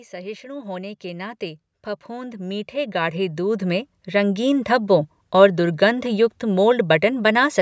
सहिष्णु होने के नाते फफूंद मीठे गाढ़े दूध में रंगीन धब्बों और दुर्गंधयुक्त मोल्ड बटन बना